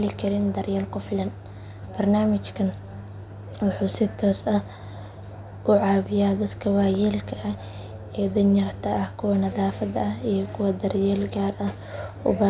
karin daryeel ku filan. Barnaamijkan wuxuu si toos ah u caawiyaa dadka waayeelka ah ee danyarta ah kuwa naafada ah iyo kuwa daryeel gaar ah u